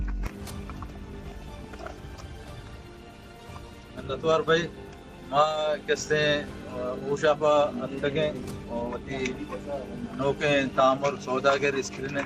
नतवार भाई माँ कैसे हैं ऊषा पा अंदर नौके ताम और सौदागर स्क्रीन